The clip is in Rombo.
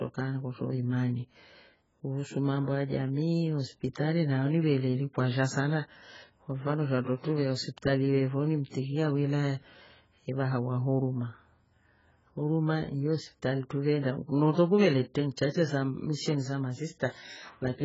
kuhusu imani. kuhusu mambo a jamii hosipitali nayo iveli kwasha kwa mfano shandu truve hospitali iveefo ni mtiki ya wilaya iveaahawa huruma. huruma niyo hospitali truveenda nooto kuventre nchache sam- misheni sa masista lakini